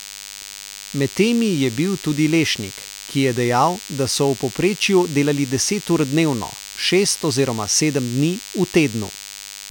Med temi je bil tudi Lešnik, ki je dejal, da so v povprečju delali deset ur dnevno, šest oziroma sedem dni v tednu.